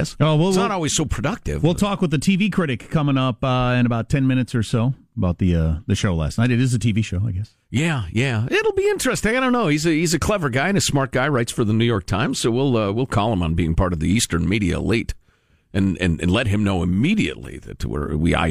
Oh, well, it's not always so productive. We'll talk with the TV critic coming up uh, in about ten minutes or so about the uh, the show last night. It is a TV show, I guess. Yeah, yeah. It'll be interesting. I don't know. He's a, he's a clever guy and a smart guy. Writes for the New York Times, so we'll uh, we'll call him on being part of the Eastern media elite, and and, and let him know immediately that we we eye